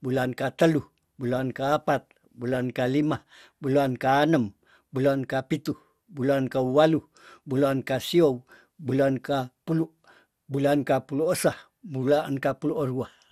bulan ka telu, bulan ka apat, bulan ka lima, bulan ka anem, bulan ka pitu, bulan ka wualu, bulan ka siou, bulan ka pulu, bulan ka pulu osa, bulan ka pulu orua.